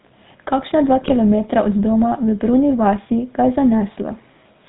Kakšna dva kilometra od doma, v Bruni vasi, ga je zaneslo.